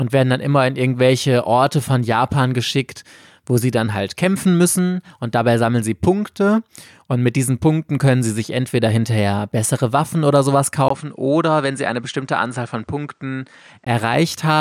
und werden dann immer in irgendwelche Orte von Japan geschickt, wo sie dann halt kämpfen müssen und dabei sammeln sie Punkte und mit diesen Punkten können sie sich entweder hinterher bessere Waffen oder sowas kaufen oder wenn sie eine bestimmte Anzahl von Punkten erreicht